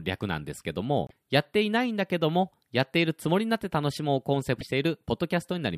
略なんですけども、やっていないんだけども、やっているつもりになって楽しもうコンセプしているポッドキャストになり